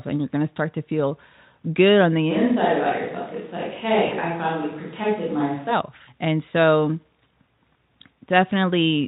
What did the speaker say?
and you're gonna start to feel good on the inside about yourself because like hey i finally protected myself and so definitely